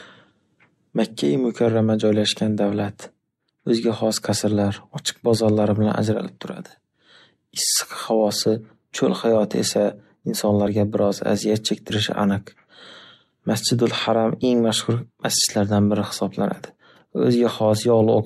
Makkai Mukarrama joylashgan davlat. O’ziga hos qasrlar, ochiq bozorlari bilan ajralib turadi. Issiq havosi, cho’l hayoti esa insonlarga biroz aziyat chektirishi aniq. Masjid uk Haram eng mashxur masjidlardan biri hisoblanadi. O’ziga xos yog’li